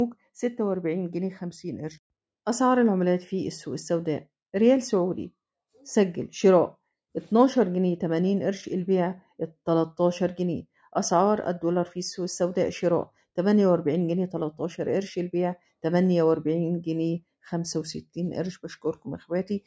ستة وأربعين جنيه خمسين قرش أسعار العملات في السوق السوداء ريال سعودي سجل شراء 12 جنيه 80 قرش البيع 13 جنيه أسعار الدولار في السوق السوداء شراء 48 جنيه 13 قرش البيع 48 جنيه 65 قرش بشكركم إخواتي